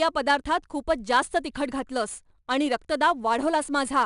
या पदार्थात खूपच जास्त तिखट घातलंस आणि रक्तदाब वाढवलास माझा.